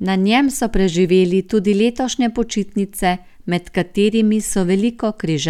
Na njem so preživeli tudi letošnje počitnice, med katerimi so veliko